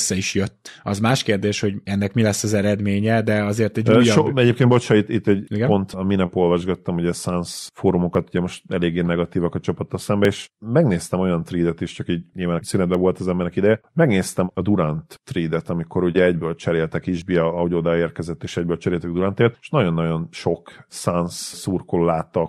össze is jött. Az más kérdés, hogy ennek mi lesz az eredménye, de azért egy újabb... Sok, egyébként, bocsánat, itt, itt egy Igen? pont, a minap olvasgattam, hogy a Sans fórumokat, ugye most eléggé negatívak a a szembe, és megnéztem olyan trédet is, csak így nyilván színedben volt az embernek ide, megnéztem a Durant trédet, amikor ugye egyből cseréltek Isbia, ahogy odaérkezett, és és egyből cseréltek Durantért, és nagyon-nagyon sok Suns szurkol látta